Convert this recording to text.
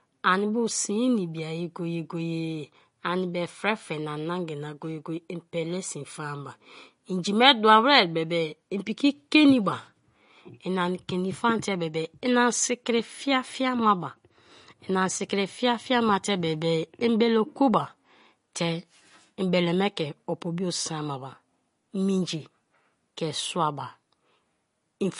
Ani bu sii na ibi-a go- go-e, ani frefena nangina go- go-e, ipele sin faan ba; inji dua wei bebe ipiki kani ba; ani kani faan te bebe ini a sikri fia fia ma ba; en an si kri fia fia ma te bebe; en bele kwo ba te ien bele me ke opoo bo semaba minji ke sua ba, en